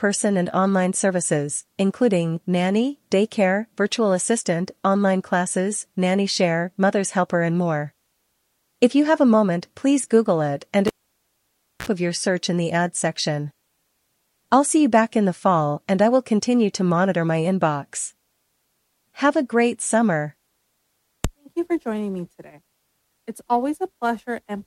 in-person and online services, including nanny, daycare, virtual assistant, online classes, nanny share, mother's helper and more. If you have a moment, please Google it and of your search in the ad section. I'll see you back in the fall and I will continue to monitor my inbox. Have a great summer. Thank you for joining me today. It's always a pleasure and